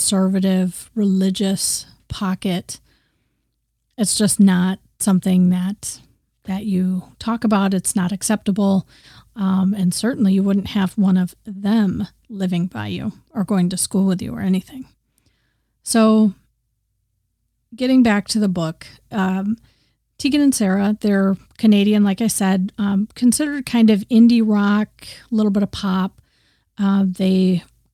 conservative, religious pocket, it's just not something that that you talk about. It's not acceptable, um, and certainly you wouldn't have one of them living by you or going to school with you or anything. So getting back to the book, um, Tegan and Sara, they're Canadian, like I said, um, considered kind of indie rock, a little bit of pop. Uh, they